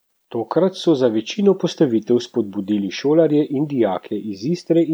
Tokrat so za večino postavitev spodbudili šolarje in dijake iz Istre